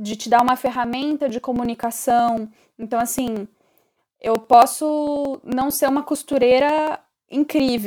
de te dar uma ferramenta de comunicação. Então, assim, eu posso não ser uma costureira incrível,